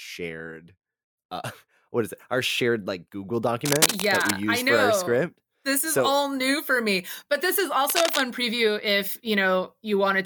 shared, uh, what is it? Our shared like Google document yeah, that we use for our script. This is so, all new for me. But this is also a fun preview if, you know, you want to